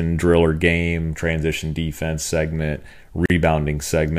drill or game, transition defense segment, rebounding segment.